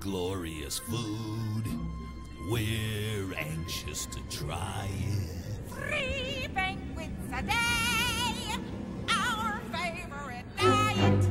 glorious food. We're anxious to try it. Three banquets a day, our favorite diet.